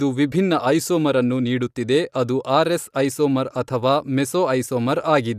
ಇದು ವಿಭಿನ್ನ ಐಸೋಮರ್ ಅನ್ನು ನೀಡುತ್ತಿದೆ ಅದು ಆರ್ ಎಸ್ ಐಸೋಮರ್ ಅಥವಾ ಮೆಸೊಐಸೋಮರ್ ಆಗಿದೆ.